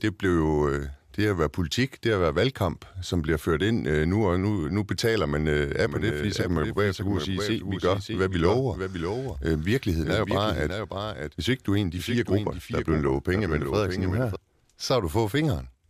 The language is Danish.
det blev jo... Øh, det at være politik, det at være valgkamp, som bliver ført ind øh, nu, og nu, nu betaler man øh, af på det, fordi så kan man jo bagefter gå og sige, se, vi gør, hvad vi lover. Øh, virkeligheden er jo bare, at hvis ikke du er en af de fire grupper, der er blevet lovet penge af Mette Frederiksen nu her, så har du fået fingeren